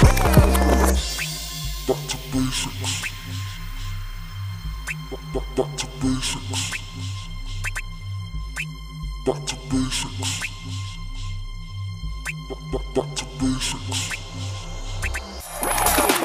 basics. Back to basics. Back to basics. Back to basics.